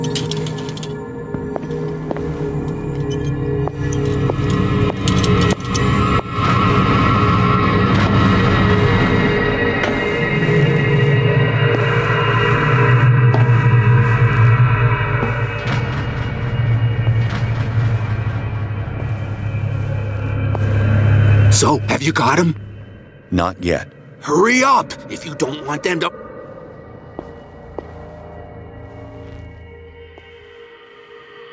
you got him? Not yet. Hurry up if you don't want them to